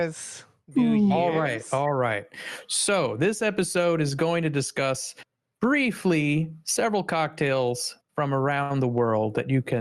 New all right. All right. So, this episode is going to discuss briefly several cocktails from around the world that you